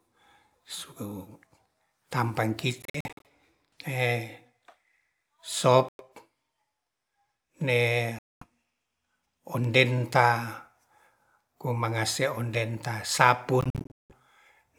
su tampan kit sok ne onden ta komangase onde ta sapun